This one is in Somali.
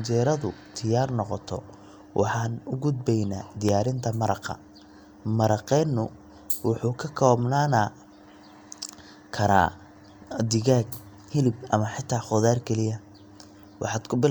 canjeeradu diyaar noqoto, waxaan u gudbaynaa diyaarinta maraqa. Maraqeennu wuxuu ka koobnaan karaa digaag, hilib ama xitaa khudaar kaliya. Waxaad ku